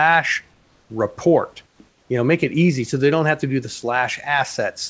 report. You know, make it easy so they don't have to do the slash asset